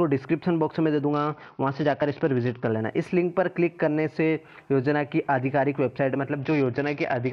description box में दे दूंगा वहाँ से जाकर इस पर विजिट कर लेना इस लिंक पर क्लिक करने से योजना की आधिकारिक वेबसाइट मतलब जो योजना की